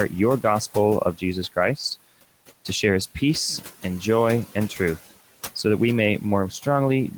your gospel of Jesus Christ, to share his peace and joy and truth, so that we may more strongly